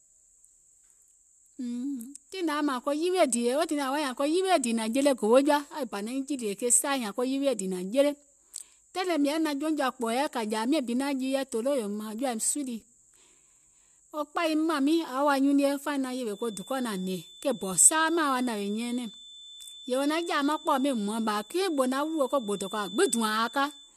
Tiŋ nȧŋ yaȧ mȧȧŋ ko yiwieè dìì, weè tiŋ ne ȧŋ woȧ nyȧȧŋ ko yiwieè dìì nȧŋ jele gowojɔa, aŋ bȧ naiŋ jìlìè ke sai nyȧȧŋ ko yiwieè dìì nȧŋ jele, taìŋ mìŋ naȧŋ jɔùŋ jɔa kpɔ̀ɔ̀ yɛi kȧ jȧȧ miȧŋ bi jii yɛi naȧŋ tòloò mȧȧŋ jɔ̀ȧim suiɗìi, wo kpȧyiim mȧmiŋ ȧŋ yaȧ wa nyunie faiŋ naŋ yèwè dùkɔɔ̀ naŋ hnè ke bɔ̀ saa maȧŋ wa nȧwèè nyɛɛnɛ̀ŋ, yèè wò naŋ jȧȧ maŋ kpɔ̀ɔ̀ miiŋ hmɔ̀ɔ̀iŋ, ɓȧȧ ɓòò naŋ wùò ko gbòò dògbȧ aŋ gbiŋ dùȧŋ ȧaŋ ka,